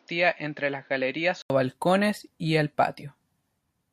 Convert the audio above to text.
entre las galerías o balcones y el patio.